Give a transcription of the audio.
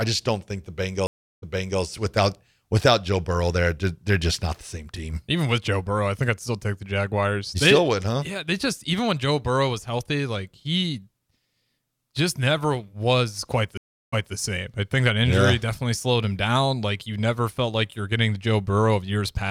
just don't think the Bengals without without Joe Burrow there, they're just not the same team. Even with Joe Burrow, I think I'd still take the Jaguars. You they, still would, huh? Yeah, they just even when Joe Burrow was healthy, like he just never was quite the same. I think that injury yeah. definitely slowed him down. Like you never felt like you're getting the Joe Burrow of years